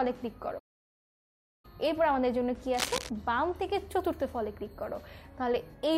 ফলে ক্লিক করো এরপর আমাদের জন্য কি আছে বাম থেকে চতুর্থ ফলে ক্লিক করো তাহলে এই